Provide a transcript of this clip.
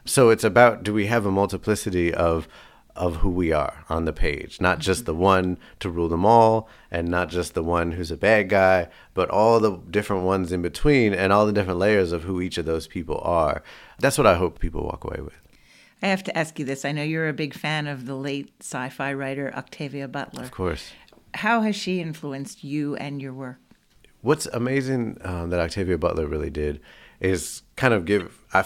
so it's about do we have a multiplicity of of who we are on the page, not just the one to rule them all, and not just the one who's a bad guy, but all the different ones in between and all the different layers of who each of those people are. That's what I hope people walk away with. I have to ask you this. I know you're a big fan of the late sci fi writer Octavia Butler. Of course. How has she influenced you and your work? what's amazing um, that Octavia Butler really did is kind of give, I